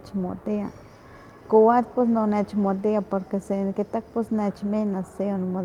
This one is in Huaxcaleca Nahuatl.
techmotia, kowatl pos nonechmotia porque se nikitan nech minas si